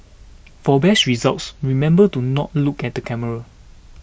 for best results remember to not look at the camera